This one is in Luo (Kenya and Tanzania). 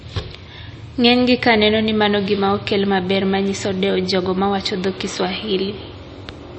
Ng`enygi ka neno ni mano gimaokel maber ma nyiso dewo jogo mawacho dho kiswahili.